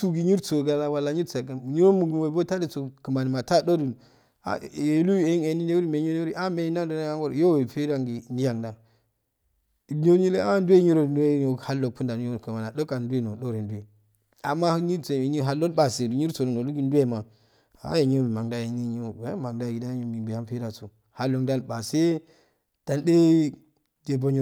gu niosso ngala niosso gu niro ggra walla niro gubo tadu so kman matada do du ahl elu ehu ehni elu naido angoro aahh menaangoro yo ilfedah gi ndalhunddan ndo nile ahndo niro nduwe niro halloguda kmani addo kani ndure nodo nindiyo aluma nyissi gi halldo ilpase gi nurso nolu gi nduwema ah enyo manganyyo ahh wenangayro gu boihah faidda so hallogan ilpase ildu ebo